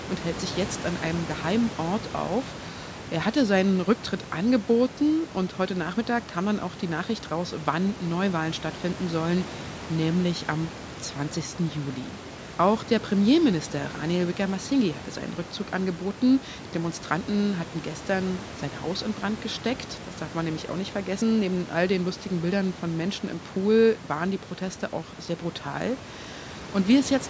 und hält sich jetzt an einem geheimen Ort auf. Er hatte seinen Rücktritt angeboten und heute Nachmittag kam dann auch die Nachricht raus, wann Neuwahlen stattfinden sollen, nämlich am 20. Juli. Auch der Premierminister Ranil Wickremesinghe hatte seinen Rückzug angeboten. Die Demonstranten hatten gestern sein Haus in Brand gesteckt. Das darf man nämlich auch nicht vergessen. Neben all den lustigen Bildern von Menschen im Pool waren die Proteste auch sehr brutal. Und wie es jetzt